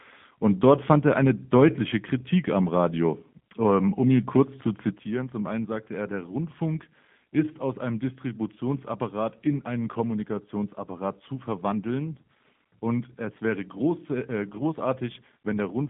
Und dort fand er eine deutliche Kritik am Radio. Ähm, um ihn kurz zu zitieren, zum einen sagte er, der Rundfunk ist aus einem Distributionsapparat in einen Kommunikationsapparat zu verwandeln. Und es wäre groß, äh, großartig, wenn der Rundfunk